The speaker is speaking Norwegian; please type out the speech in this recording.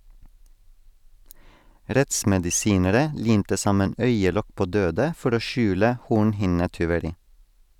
Rettsmedisinere limte sammen øyelokk på døde for å skjule hornhinnetyveri.